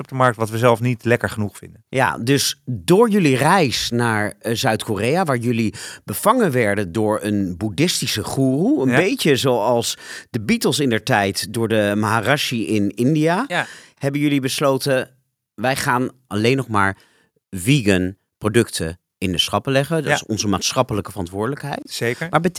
op de markt wat we zelf niet lekker genoeg vinden. Ja, dus door jullie reis naar eh, Zuid-Korea, waar jullie bevangen werden door een boeddhistische goeroe, een beetje zoals de Beatles in der tijd door de Maharashi in India, hebben jullie besloten, wij gaan alleen nog maar vegan producten in de schappen leggen. Dat is onze maatschappelijke verantwoordelijkheid. Zeker. Maar